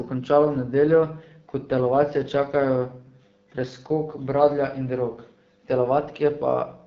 bo končalo v nedeljo, ko telovadce čakajo preskok, bradlja in drog, telovadke pa